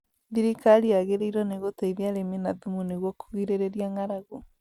Thirikarĩ yagĩrirwo nĩ gũteithia arĩmi na thumu nĩguo kũgirĩrĩria ngaragu